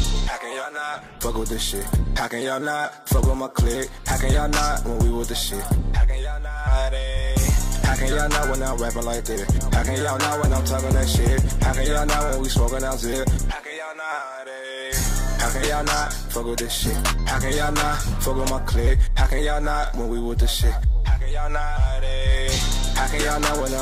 How can y'all not fuck with this shit? How can y'all not fuck with my clique? How can y'all not when we with the shit? How can y'all not? How can y'all not when I'm rapping like this? How can y'all not when I'm talking that shit? How can y'all not when we smoking out zip? How can y'all not? How can y'all not fuck with this shit? How can y'all not fuck with my clique? How can y'all not when we with the shit? How can y'all not? How can y'all not when I'm